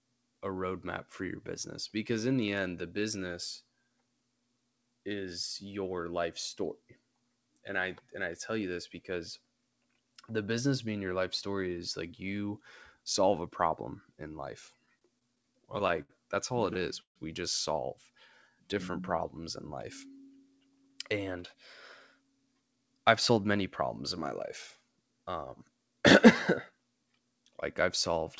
a roadmap for your business because in the end the business is your life story and i and i tell you this because the business being your life story is like you solve a problem in life or like that's all it mm-hmm. is we just solve different mm-hmm. problems in life and i've solved many problems in my life um like i've solved